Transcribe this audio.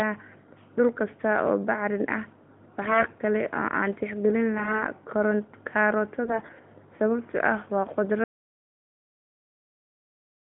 dhul kasta oo bacrin ah. Waxaa kale oo aan tixgelin lahaa kaarootada sababtoo ah waa khudrad